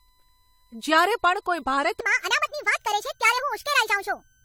જ્યારે પણ કોઈ ભારતમાં અનામતની વાત કરે છે ત્યારે હું ઉશ્કેરાઈ જાઉં છું.